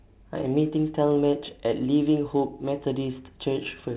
I Am meeting Talmadge At Living Hope Methodist Church First